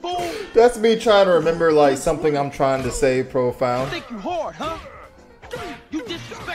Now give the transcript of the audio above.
fool? That's me trying to remember like something I'm trying to say profound. You think you hard, huh? You disrespecting